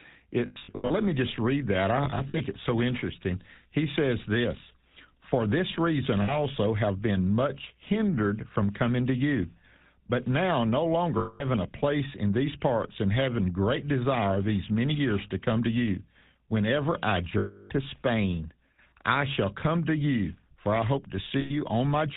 It's, well, let me just read that. I, I think it's so interesting. He says this For this reason I also have been much hindered from coming to you. But now, no longer having a place in these parts and having great desire these many years to come to you, whenever I journey to Spain, I shall come to you for I hope to see you on my